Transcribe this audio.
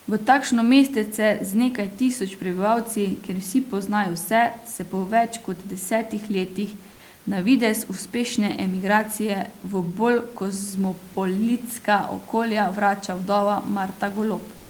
V takšno mestece z nekaj tisoč prebivalci, kjer vsi poznajo vse, se po več kot desetih letih na videz uspešne emigracije v bolj kozmopolitska okolja vrača vdova Marta Golob.